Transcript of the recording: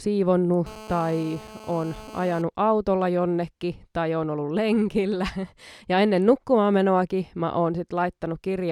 siivonnut tai on ajanut autolla jonnekin tai on ollut lenkillä. Ja ennen nukkumaan menoakin mä oon sitten laittanut kirjan